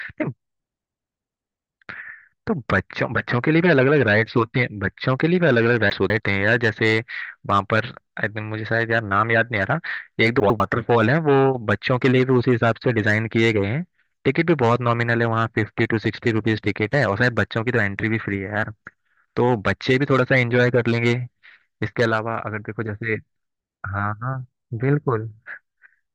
नहीं, तो बच्चों बच्चों के लिए भी अलग अलग राइड्स होते हैं बच्चों के लिए भी अलग अलग राइड्स होते हैं यार जैसे वहाँ पर एकदम मुझे शायद यार नाम याद नहीं आ रहा एक दो वाटरफॉल है वो बच्चों के लिए भी उसी हिसाब से डिजाइन किए गए हैं टिकट भी बहुत नॉमिनल है वहाँ fifty to sixty rupees ticket है और शायद बच्चों की तो एंट्री भी फ्री है यार तो बच्चे भी थोड़ा सा एंजॉय कर लेंगे इसके अलावा अगर देखो जैसे हाँ हाँ बिल्कुल